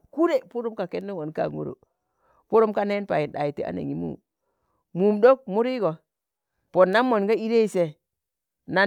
kuɗe Purum ka kenduṇgon kaan nḳọrọ Purum ka neen Payinɗai ti anangimu. Mum ɗok mudigo, pon nam mon ga idei se naṇ